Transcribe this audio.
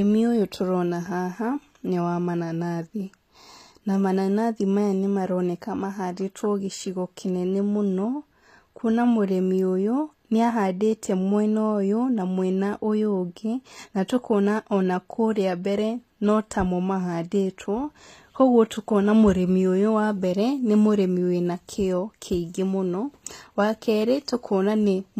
Ũrĩmi ũyũ tũrona haha nĩ wa mananathi, na mananathi maya maroneka mahandĩtwo gĩcigo kĩnene mũno kwona mũrĩmi ũyũ nĩ ahandĩte mwena ũyũ na mwena ũyũ ũngĩ na tũkona ona kũrĩa mbere notamo mahandĩtwo, kwoguo tũkona mũrĩmi ũyũ wa mbere nĩ mũrĩmi wĩna kĩo kĩingĩ mũno wa kerĩ tũkona